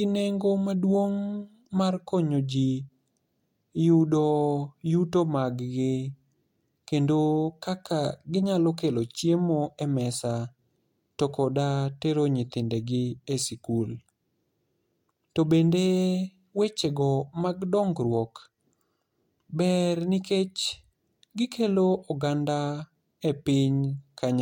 nengo maduong' mar konyo ji yud yuto mag g kendo kaka ginyalokelo chiemo e mesa to koda tero nyithindegi e sikul. To bende wechego mag dongruok ber nikech gikelo oganda e piny